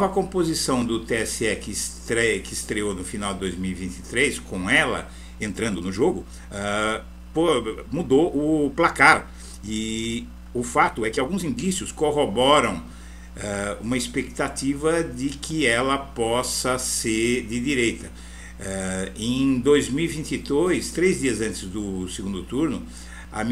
composição do TSE que, estreia, que estreou no final de 2023, com ela entrando no jogo, uh, pô, mudou o placar. E o fato é que alguns indícios corroboram uh, uma expectativa de que ela possa ser de direita. Eh, em 2022, três dias antes do segundo turno, a